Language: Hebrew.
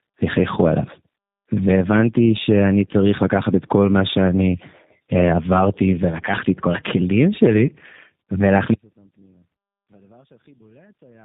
ויחייכו עליו. והבנתי שאני צריך לקחת את כל מה שאני אה, עברתי ולקחתי את כל הכלים שלי ולהכניס היה